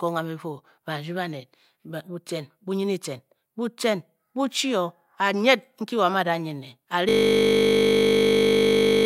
koong kambe bi fu ban ryui baned, butcen bunyin etcen. butcen bu chi o a nyid nki a mu a da-nyid ne a ri